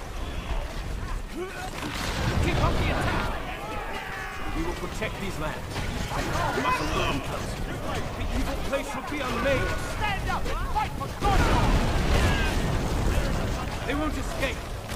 Keep up the attack! We will protect these lands. I must alone The evil place will be unmade. Stand up and fight for God! They won't escape.